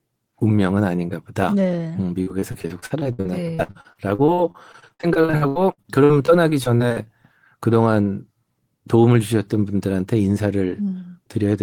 운명은 아닌가 보다 네. 음, 미국에서 계속 살아야 되나 네. 보다라고 생각을 하고 그럼 떠나기 전에 그동안 도움을 주셨던 분들한테 인사를 음. 드려야